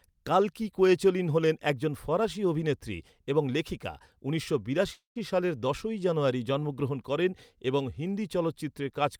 কাল্কি Koechlin হলেন একজন ফরাসি অভিনেত্রী এবং লেখিকা উনিশশো বিরাশি সালের দশই জানুয়ারি জন্মগ্রহণ করেন এবং হিন্দি চলচ্চিত্রে কাজ